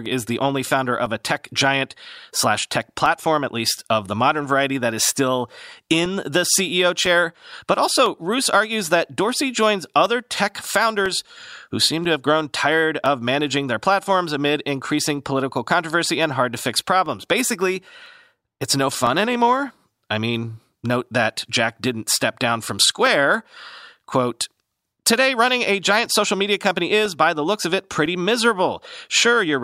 is the only founder of a tech giant slash tech platform, at least of the modern variety, that is still in the CEO chair. But also, Roose argues that Dorsey joins other tech founders who seem to have grown tired of managing their platforms amid increasing political controversy and hard to fix problems. Basically, it's no fun anymore. I mean, note that Jack didn't step down from Square. Quote, Today, running a giant social media company is, by the looks of it, pretty miserable. Sure, you're